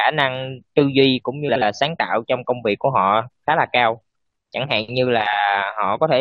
khả năng tư duy cũng như là sáng tạo trong công việc của họ khá là cao chẳng hạn như là họ có thể